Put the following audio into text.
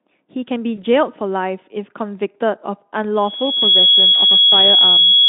he can be jail for life if convicted of unlawful possession of a firearm